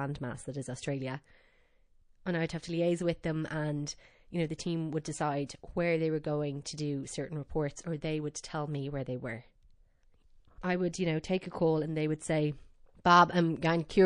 landmass that is Australia. And I'd have to liaise with them, and you know, the team would decide where they were going to do certain reports, or they would tell me where they were. I would, you know, take a call and they would say, Bob, I'm going to